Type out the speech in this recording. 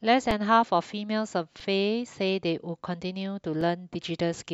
less than half of females surveyed say they would continue to learn digital